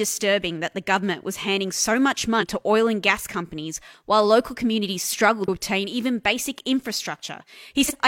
disturbing that the government was handing so much money to oil and gas companies while local communities struggled obtain even basic infrastructure. He I